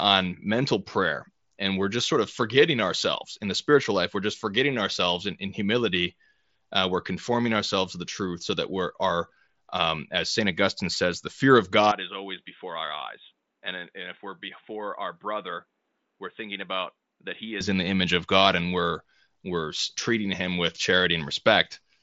on mental prayer and we're just sort of forgetting ourselves in the spiritual life we're just forgetting ourselves in, in humility uh, we're conforming ourselves to the truth so that we're our um, as st augustine says the fear of god is always before our eyes and, and if we're before our brother we're thinking about that he is in the image of god and we're we're treating him with charity and respect